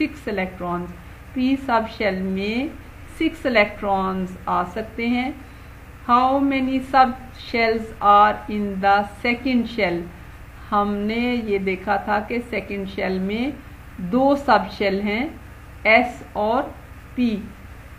six electrons p subshell में six electrons आ सकते हैं हाउ मैनी सब shells are in the second shell हमने ये देखा था कि सेकेंड शेल में दो सब शेल हैं एस और पी